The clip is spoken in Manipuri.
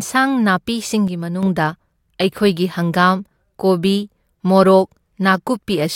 ꯑꯦꯟꯁꯥꯡ ꯅꯥꯄꯤꯁꯤꯡꯒꯤ ꯃꯅꯨꯡꯗ ꯑꯩꯈꯣꯏꯒꯤ ꯍꯪꯒꯥꯝ, ꯀꯣꯕꯤ, ꯃꯣꯔꯣꯛ, ꯅꯥꯀꯨꯞꯄꯤ